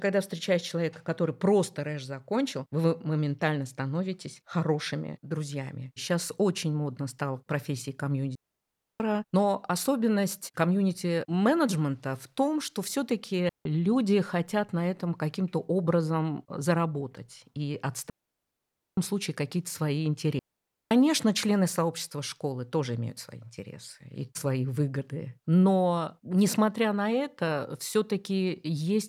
когда встречаешь человека, который просто РЭШ закончил, вы моментально становитесь хорошими друзьями деньгами. Сейчас очень модно стал профессии комьюнити-менеджера, но особенность комьюнити-менеджмента в том, что все-таки люди хотят на этом каким-то образом заработать и отстаивать случае какие-то свои интересы. Конечно, члены сообщества школы тоже имеют свои интересы и свои выгоды, но несмотря на это, все-таки есть